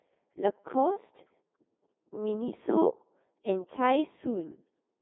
Lacoste MINISO and Tai Sun